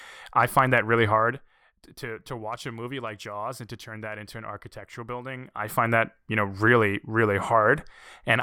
I find that really hard to to watch a movie like Jaws and to turn that into an architectural building, I find that you know really really hard, and